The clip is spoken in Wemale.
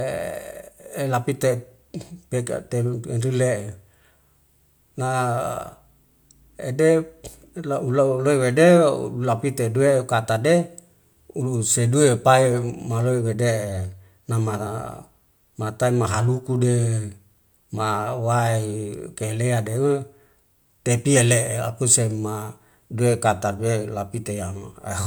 lapite na ede laulau loi wede ulapite due katade uluse due upai maloi wede'e nama matai mahalukude ma wai kele'a dewe tepie le'e akusema dewe katade lapite yang eho.